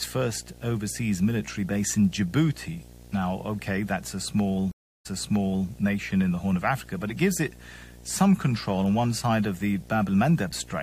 first overseas military base in Djibouti. Now, okay, that's a small nation in the Horn of Africa, but it gives it some control on one side of the Bab el Mandeb Strait